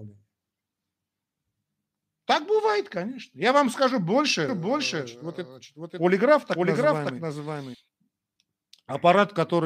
давления. Так бывает, конечно. Я вам скажу больше. Э, значит, вот это полиграф так называемый, аппарат, который